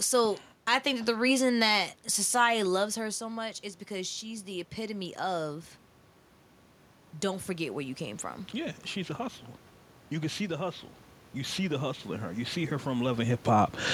so I think that the reason that society loves her so much is because she's the epitome of don't forget where you came from. Yeah, she's a hustle. You can see the hustle. You see the hustle in her. You see her from Love and Hip Hop.